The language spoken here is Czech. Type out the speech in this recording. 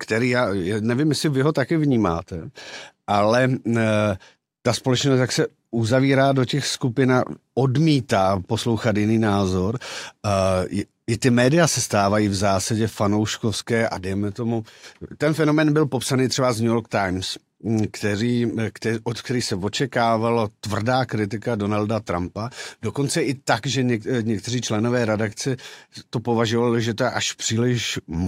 který já, já nevím, jestli vy ho taky vnímáte, ale eh, ta společnost, jak se uzavírá do těch skupin a odmítá poslouchat jiný názor. i eh, ty média se stávají v zásadě fanouškovské a dejme tomu, ten fenomen byl popsaný třeba z New York Times, který, hm, který, od který se očekávalo tvrdá kritika Donalda Trumpa, dokonce i tak, že něk, někteří členové redakce to považovali, že to je až příliš